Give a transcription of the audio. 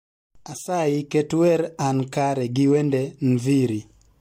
Asayi ket wer an kare gi wende nviiri